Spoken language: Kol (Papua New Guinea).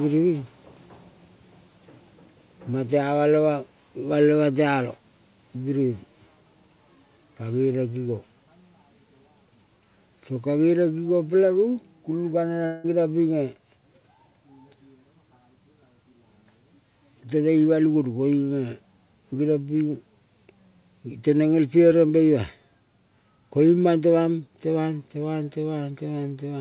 giriving mang tea balve mang, balve mang tealong giriving tong ka gerempi mo peleing gulung kaneng geniong pinge teneng ima lu gonu goiung menga geniong ping teneng el pierembe ima. Koiung mang temang, temang, temang, temang, temang, temang,